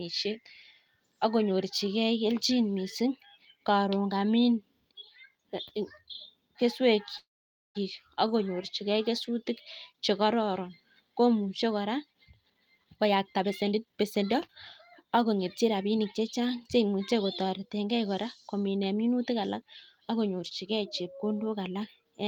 temishet akonyorchigei keljin mising karon kamin keswekchi akonyorchikei kesutik chekororon komuchei kora koyakta besendo ak kong'etchi rapinik chechang cheimuchei kotoretengei kora komine minutik alak akonyorchigei chepkondok alak